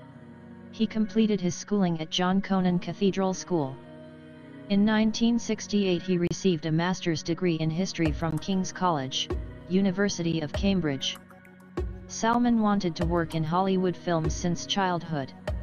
He completed his schooling at John Conan Cathedral School. In 1968 he received a master's degree in history from King's College, University of Cambridge. Salman wanted to work in Hollywood films since childhood